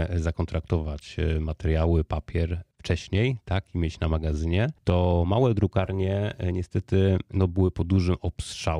zakontraktować materiały, papier, wcześniej tak, i mieć na magazynie, to małe drukarnie e, niestety no, były pod dużym obstrzałem.